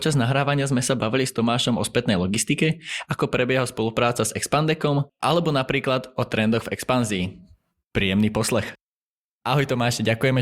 počas nahrávania sme sa bavili s Tomášom o spätnej logistike, ako prebieha spolupráca s Expandekom, alebo napríklad o trendoch v expanzii. Príjemný poslech. Ahoj Tomáš, ďakujeme,